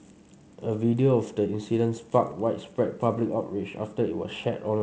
a video of the incident sparked widespread public outrage after it was shared